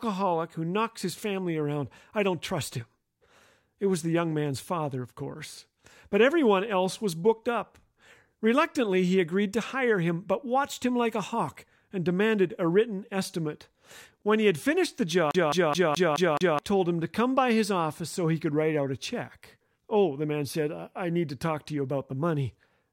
alcoholic who knocks his family around. I don't trust him. It was the young man's father, of course. But everyone else was booked up. Reluctantly, he agreed to hire him, but watched him like a hawk and demanded a written estimate. When he had finished the job, told him to come by his office so he could write out a check. Oh, the man said, I, I need to talk to you about the money.